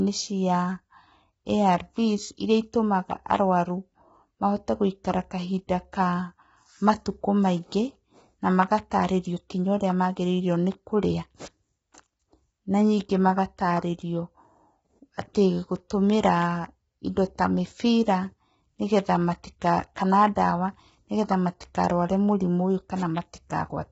nĩ cia ARVs iria itũmaga arwaru mahote gũikara kahinda kaa matuko maingĩ na magatarĩrio kinya ũria magĩrĩirwo nĩ kũrĩa. Na ningĩ magatarĩrio gũtũmĩra indo ta mĩbira kana ndawa nigetha matikarware mũrimũ ũyũ kana matikagwatanie.